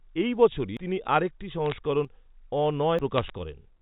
এই বছরই তিনি আর একটি সংস্করণ, অ নয় প্রকাশ করেন